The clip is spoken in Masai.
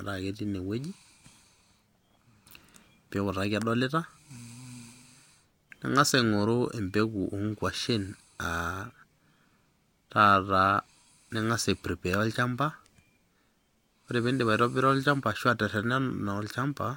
metaa ketii inewueji, piutaki edolita, ning'asa aing'oru empeku onkwashen, ataata, ning'asa ai prepare olchamba, ore pidip aitobira olchamba ashu aterrerrena olchamba,